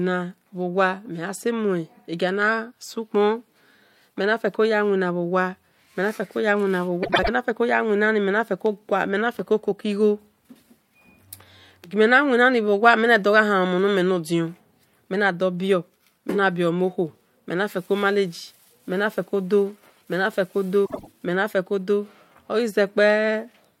bho wa mhe ma se mue egiana sukpon manfeko yagha wina bho wa menafeko laokigho egi mena winani me nado gha hamhan omonome nodion menado bio, mhena bio omo olahuo menafekomanage menafeko do, fekodo ogize kpeee.